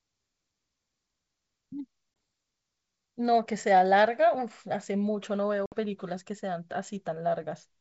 No, que sea larga. Uf, hace mucho no veo películas que sean así tan largas,